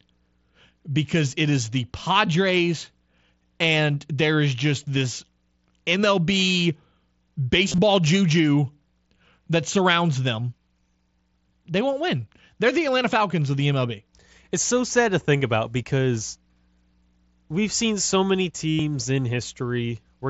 because it is the Padres, and there is just this MLB baseball juju that surrounds them. They won't win. They're the Atlanta Falcons of the MLB. It's so sad to think about because we've seen so many teams in history where